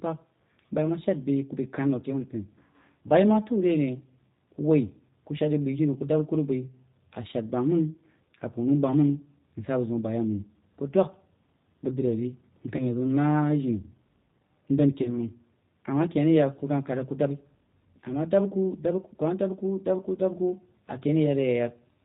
kpəb bayi ma shad bai ku bai kar wah keh mri pen bayi ma tau rene woi ku shad rig bai jiri wuh ku dab aku rig bai a shad bəməng a pu nau baməng nsa bəg-ziu baməng ku dwək bəg dri ri nkan yak ziu nah jini ndan kein məng ama kein rig yak kuh khad aku daba arig dab aku, kuma daba aku-dab-aku akein rig ya de ya-yək